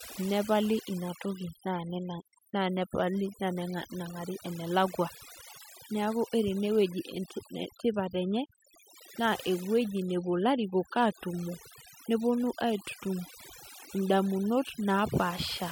nepali ina toki naa neng'ari enelakua. Niaku ore eneweji tipat enye naa eweji napuo ilarikook atumo nepuonu aitutum idamunot naapasha